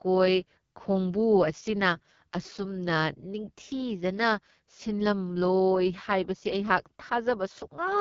ꯂꯝꯀꯣꯏ ꯈꯣꯡꯕꯨ ꯑꯁꯤꯅ ꯑꯁꯨꯝꯅ ꯅꯤꯡꯊꯤꯖꯅ ꯁꯤꯟꯂꯝꯂꯣꯏ ꯍꯥꯏꯕꯁꯤ ꯑꯩꯍꯥꯛ ꯊꯥꯖꯕ ꯁꯨꯛꯉꯝ